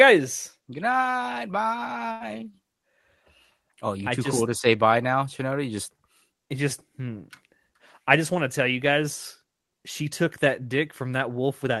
guys good night bye oh you too just, cool to say bye now Chanoda you just you just hmm. i just want to tell you guys she took that dick from that wolf without